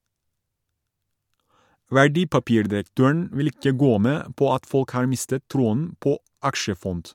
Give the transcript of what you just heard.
Verdipapirdirektøren vil ikke gå med på at folk har mistet troen på aksjefond.